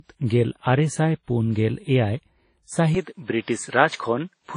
ᱜᱮᱞ ᱟᱨᱮᱥᱟᱭ ᱯᱩᱱ ᱜᱮᱞ ᱮᱭᱟᱭ ᱥᱟᱦᱤᱛ ᱵᱨᱤᱴᱤᱥ ᱨᱟᱡᱽ ᱠᱷᱚᱱ